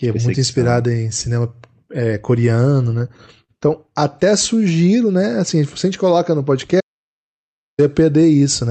que é muito inspirada em cinema é, coreano, né? Então, até sugiro, né? Assim, se a gente coloca no podcast, ia perder isso, né?